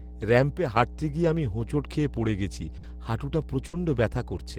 র‍্যাম্পে হাঁটতে গিয়ে আমি হোঁচট খেয়ে পড়ে গেছি। হাঁটুটা প্রচণ্ড ব্যাথা করছে।